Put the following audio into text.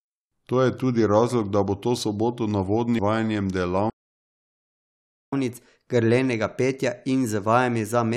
To je tudi razlog, da bo to soboto na Vodnikovi izvajanjem delavnic grlenega petja in z vajami za